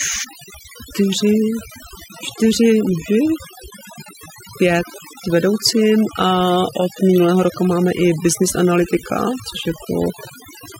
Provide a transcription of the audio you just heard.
čtyři, čtyři muži, pět s vedoucím a od minulého roku máme i business analytika, což jako